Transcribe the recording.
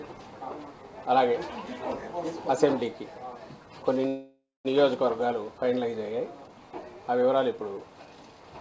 అలాగే అసెంబ్లీకి కొన్ని నియోజకవర్గాలు ఫైనలైజ్ అయ్యాయి ఆ వివరాలు ఇప్పుడు